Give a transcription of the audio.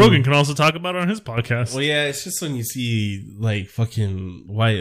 Rogan can also talk about it on his podcast. Well, yeah, it's just when you see like fucking white